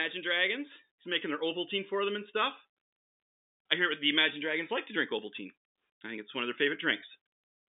Imagine Dragons. He's making their Ovaltine for them and stuff. I hear the Imagine Dragons like to drink Ovaltine. I think it's one of their favorite drinks.